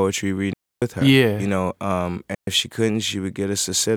poetry readings with her. Yeah. You know, um, and if she couldn't, she would get us a sitter